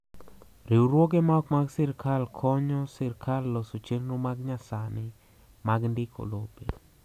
Riwruoge ma ok mag sirkal konyo sirkal loso chenro mag nyasani mag ndiko lope.